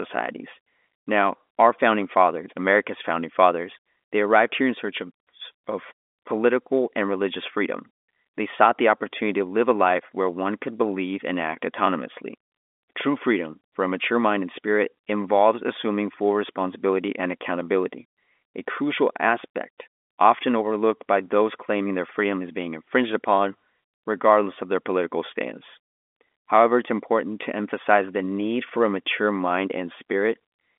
societies. Now, our founding fathers, America's founding fathers, they arrived here in search of, of political and religious freedom. They sought the opportunity to live a life where one could believe and act autonomously. True freedom for a mature mind and spirit involves assuming full responsibility and accountability, a crucial aspect often overlooked by those claiming their freedom is being infringed upon, regardless of their political stance. However, it's important to emphasize the need for a mature mind and spirit,